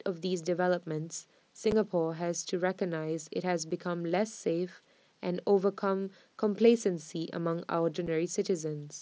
of these developments Singapore has to recognise IT has become less safe and overcome complacency among ordinary citizens